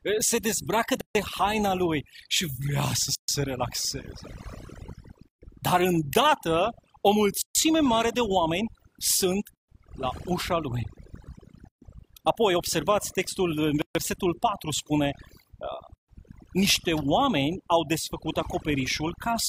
se dezbracă de haina lui și vrea să se relaxeze. Dar îndată o mulțime mare de oameni sunt la ușa lui. Apoi observați textul în versetul 4 spune uh, niște oameni au desfăcut acoperișul casei.